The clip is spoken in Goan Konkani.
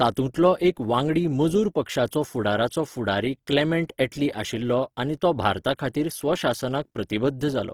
तातूंतलो एक वांगडी मजूर पक्षाचो फुडाराचो फुडारी क्लेमेंट ऍटली आशिल्लो आनी तो भारताखातीर स्वशासनाक प्रतिबद्ध जालो.